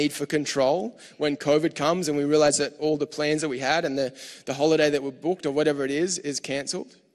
need for control. When COVID comes and we realize that all the plans that we had and the, the holiday that we booked or whatever it is is cancelled.